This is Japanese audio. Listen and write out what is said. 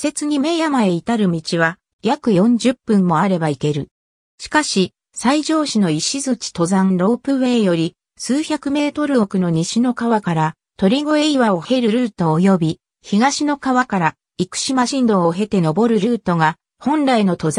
接に目山へ至る道は、約40分もあれば行ける。しかし、西条市の石槌登山ロープウェイより、数百メートル奥の西の川から鳥越岩を経るルート及び東の川から生島新道を経て登るルートが本来の登